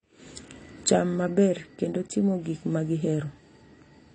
Cham maber, kendo timo gik ma gihero